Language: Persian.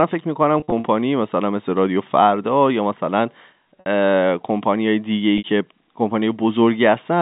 فکر میکنم کمپانی مثلا مثل رادیو فردا یا مثلا کمپانی های دیگه ای که کمپانی بزرگی هستن